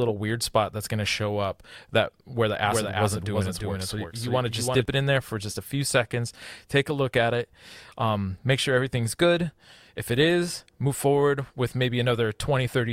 little weird spot that's going to show up that where the acid wasn't doing its work. So you want to just dip it in there for just a few seconds, take a look at it, um, make sure everything's good. If it is, move forward with maybe another 20, 30